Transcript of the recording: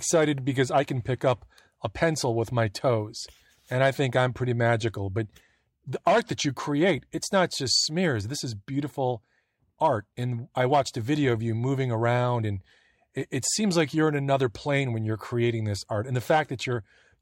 excited because I can pick up a pencil with my toes, and I think I'm pretty magical. But the art that you create, it's not just smears. This is beautiful art. And I watched a video of you moving around, and it, it seems like you're in another plane when you're creating this art. And the fact that you're